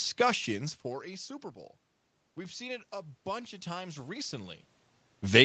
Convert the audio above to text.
discussions for a Super Bowl. We've seen it a bunch of times recently. Vegas